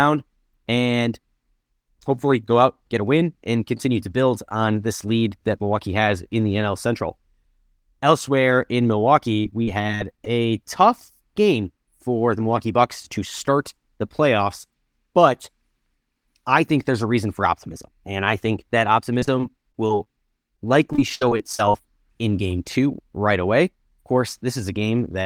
mound. And hopefully go out, get a win, and continue to build on this lead that Milwaukee has in the NL Central. Elsewhere in Milwaukee, we had a tough game for the Milwaukee Bucks to start the playoffs, but I think there's a reason for optimism. And I think that optimism will likely show itself in game two right away. Of course, this is a game that